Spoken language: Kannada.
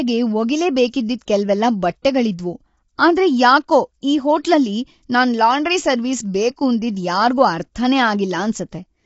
ಒಗಿಲೇಬೇಕಿದ್ದಿದ್ ಕೆಲ್ವೆಲ್ಲ ಬಟ್ಟೆಗಳಿದ್ವು, ಆದ್ರೆ ಯಾಕೋ ಈ ಹೋಟ್ಲಲ್ಲಿ ನಾನ್‌ ಲಾಂಡ್ರಿ ಸರ್ವಿಸ್‌ ಬೇಕೂಂದಿದ್ದು ಯಾರ್ಗೂ ಅರ್ಥನೇ ಆಗಿಲ್ಲ ಅನ್ಸತ್ತೆ,